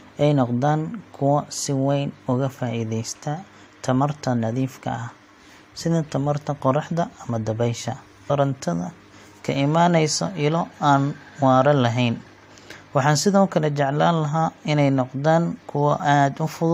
ay noqdaan kuwo si weyn uga faa'iideysta tamarta nadiifka ah, sida tamarta qoraxda ama dabaysha, korontada ka imanaysa ilo aan waara lahayn. Waxaan sidoo kale jeclaan lahaa in ay noqdaan kuwo aad u fudud